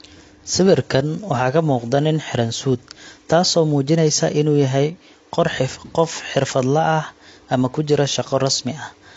Sawirkan waxaa ka muuqda nin xiran suud, taasoo muujinaysa inuu yahay qof xirfadlaha ah ama ku jira shaqo rasmi ah.